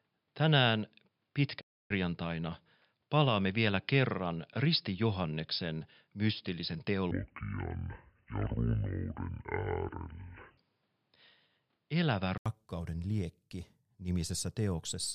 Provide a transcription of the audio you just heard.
Tänään pitkä perjantaina palaamme vielä kerran Risti Johanneksen mystillisen teologian ja runouden äärelle. Elävä rakkauden liekki nimisessä teoksessaan